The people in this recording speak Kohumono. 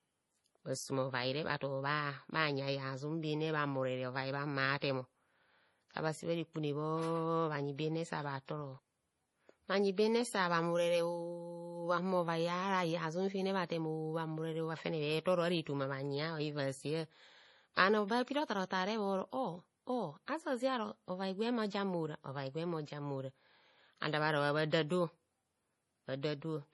Bhasum ovaire bhanu bha bhanyi a' bhihazum bere bha murere ovai ahumo bha temo sabha se bha rekpune bhoro bhanyi bere sabha toro bhanyi bere sa bha murere oooo bhahumo ovai ara bhiyazum fine bha temooo bhamurere oo bha fere bhetoro ara etoma bhanyia bheva sea, bhano ba piri otar otare bhoro ȯ ȯ azazearo ovai gwem oja ame hora ovai gwem oja ame hora adabharo habha dado bhadado